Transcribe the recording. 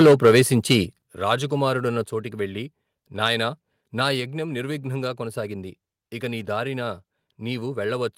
ప్రవేశించి, రాజకుమారుడున్న చోటికి వెళ్లి, నాయనా నా యజ్ఞం నిర్విఘ్నంగా కొనసాగింది, ఇక నీ దారిన నీవు వెళ్లవచ్చు